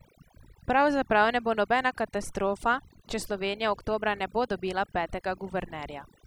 Pravzaprav ne bo nobena katastrofa, če Slovenija oktobra ne bo dobila petega guvernerja.